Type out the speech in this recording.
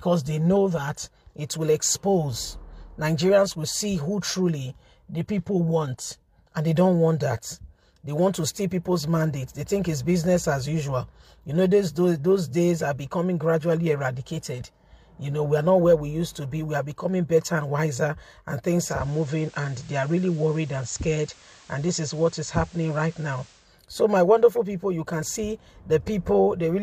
Because they know that it will expose Nigerians will see who truly the people want and they don't want that they want to steal people's mandates they think it's business as usual you know those those days are becoming gradually eradicated you know we are not where we used to be we are becoming better and wiser and things are moving and they are really worried and scared and this is what is happening right now so my wonderful people you can see the people they really